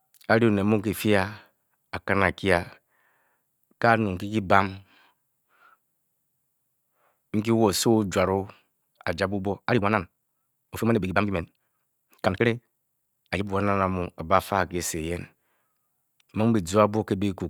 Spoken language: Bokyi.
a|ri onet mu kyi fi a, a-kan a-kye a A a|nung ke kyibam nkyi wo osowo oo|jware o a-ja bubwo a a|ri wan nnan ofi o-man ebi kyibam nkyi emen yip wan nnam amu a-bafe ke kyise eyen ming byi-zu abwo ke biikuku